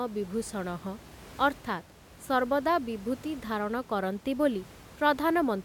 ବିଭୂଷଣଃ", ଅର୍ଥାତ୍‌ ସର୍ବଦା ବିଭୂତି ଧାରଣ କରନ୍ତି ବୋଲି ପ୍ରଧାନମନ୍ତ୍ରୀ